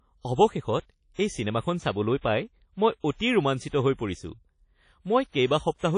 অৱশেষত এই চিনেমাখন চাবলৈ পাই মই অতি ৰোমাঞ্চিত হৈ পৰিছোঁ! মই কেইবাসপ্তাহো